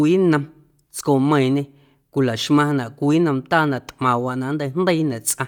cwii nnom tscomeiiⁿñe cwilaxmaⁿnaꞌ cwii nnom ndaa na tꞌmaⁿwaa nnteijndeiinaꞌ tsꞌaⁿ.